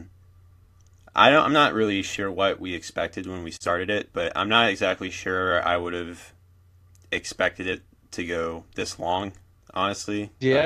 i don't i'm not really sure what we expected when we started it but i'm not exactly sure i would have expected it to go this long honestly yeah